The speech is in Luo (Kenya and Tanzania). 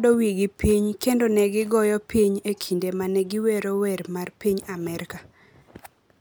wigi piny kendo ne gigoyo piny e kinde ma ne giwero wer mar piny Amerka